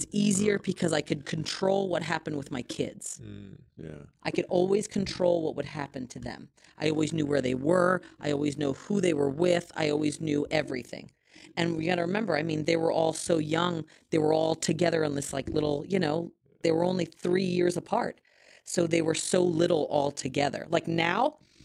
easier uh. because I could control what happened with my kids. Mm. yeah. I could always control what would happen to them. I always knew where they were. I always knew who they were with. I always knew everything. And we got to remember, I mean, they were all so young. They were all together on this like little, you know, they were only three years apart. So they were so little all together. Like now,